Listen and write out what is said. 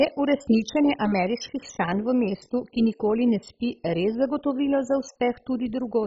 Je uresničenje ameriških sanj v mestu, ki nikoli ne spi, res zagotovilo za uspeh tudi drugod?